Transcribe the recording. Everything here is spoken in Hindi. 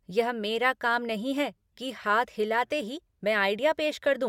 यह मेरा काम नहीं है कि हाथ हिलाते ही मैं आइडिया पेश कर दूं।